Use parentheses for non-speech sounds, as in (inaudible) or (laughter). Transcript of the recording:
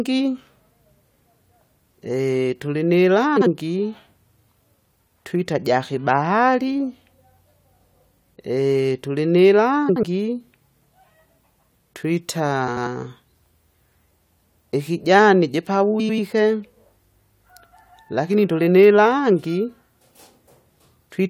(hesitation) tulinirangi! twita jakibahari, (hesitation) tulinirangi! twita, ikijani jipawike. Lakini tulinirangi! twita